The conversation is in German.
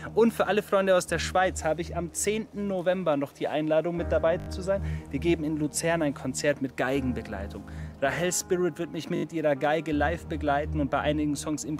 Und für alle Freunde aus der Schweiz habe ich am 10. November noch die Einladung mit dabei zu sein. Wir geben in Luzern ein Konzert mit Geigenbegleitung. Rahel Spirit wird mich mit ihrer Geige live begleiten und bei einigen Songs